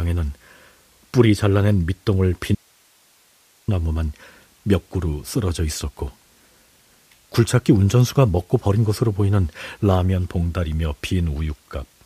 뿌리 잘라낸 밑동을 비닐로 왕소나무만 몇 그루 쓰러져 있었고 굴착기 운전수가 먹고 버린 것으로 보이는 라면 봉다리며 빈 우유값,